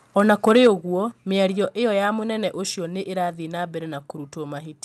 Ona kũrĩ ũgũo mĩario ĩyo ya mũnene ũcio no ĩrathie na mbere na kurũtwo mahĩtia